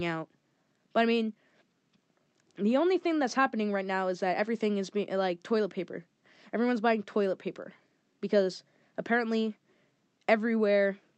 out. But I mean, the only thing that's happening right now is that everything is being like toilet paper. Everyone's buying toilet paper because apparently everywhere,